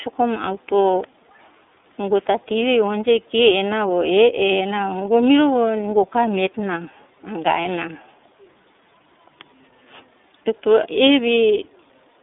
isoko mo auto ungo ta tiri honje ke ena avo e e na ungo miro nungo ga miretona anga ena eto evi